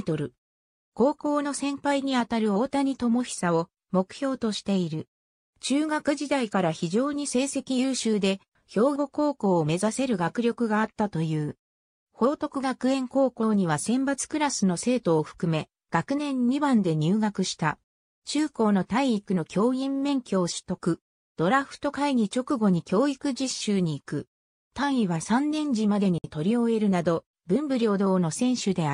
高校の先輩にあたる大谷智久を目標としている。中学時代から非常に成績優秀で、兵庫高校を目指せる学力があったという。報徳学園高校には選抜クラスの生徒を含め、学年2番で入学した。中高の体育の教員免許を取得。ドラフト会議直後に教育実習に行く。単位は3年時までに取り終えるなど、文武両道の選手であ